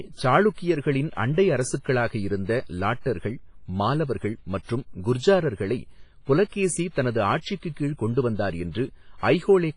சாளுக்கியர்களின் அண்டை அரசுக்களாக இருந்த லாட்டர்கள், மாலவர்கள் மற்றும் குர்ஜாரர்களை புலகேசி தனது ஆட்சிக்குக் கீழ் கொண்டுவந்தார் என்று ஐஹோலே